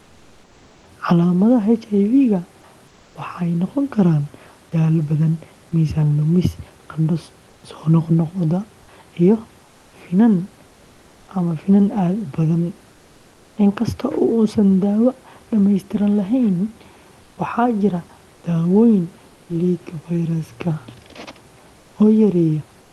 Calaamadaha HIV-ga waxay noqon karaan daal badan, miisaan lumis, qandho soo noqnoqda iyo finan ama finan aad u badan. Inkasta oo uusan daawo dhammaystiran lahayn, waxaa jira daawooyin lidka fayraska oo yareeya